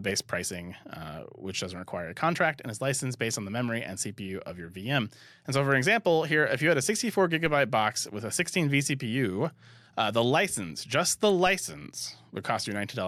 based pricing, uh, which doesn't require a contract and is licensed based on the memory and CPU of your VM. And so, for example, here, if you had a 64 gigabyte box with a 16 vCPU, uh, the license, just the license, would cost you